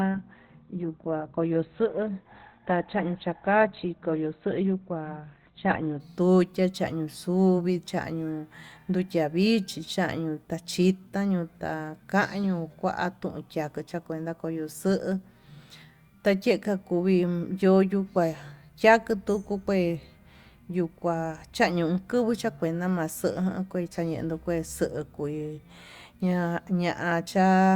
kueya kuyuxuu tachan chakachí koyo xeyuu kuá chañio tukia chañio chuvii, chañio nduchia vichi chañió tachita yuka añuu kuatun yaka kuenta koyo xuu tayeka kuvii yo'o yuu kue yako yuku kué, yuu kua chañion chuvuu chakuenta maxuu chakuenta maixukui ña'a ñachá.